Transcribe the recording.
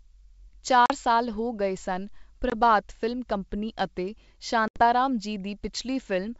ਚਾਰ ਸਾਲ ਹੋ ਗਏ ਸਨ ਪ੍ਰਭਾਤ ਫ਼ਿਲਮ ਕੰਪਨੀ ਅਤੇ ਸ਼ਾਂਤਾਰਾਮ ਜੀ ਦੀ ਪਿਛਲੀ ਫ਼ਿਲਮ,